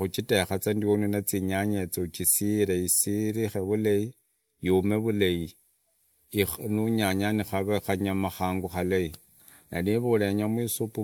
kuchiteka ndiono na zinyanyezo ujisire isireke vulai yume vulai inh nunyanya kavee kanyama kangu kalai na nivaa ulenyaamu isubu